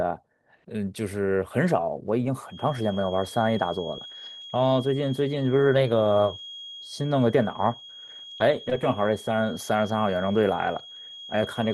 的，嗯，就是很少，我已经很长时间没有玩三 A 大作了。然后最近最近不是那个新弄个电脑，哎，要正好这三三十三号远征队来了，哎，看这个画